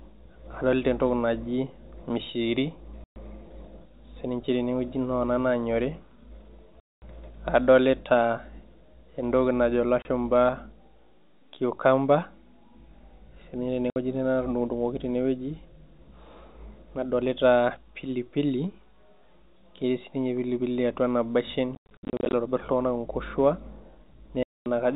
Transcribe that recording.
adolta entoki naji mishiiri sininche tenewueji noona nanyori adolita entoki najo ilashumpa cucumber sininye tenewoji nena natudung'udung'oki teneweji nadolita pilipili ketii sininye pilipili atua ena beshen ejo peelo aitobirr iltung'anak inkoshua neeku ina kajo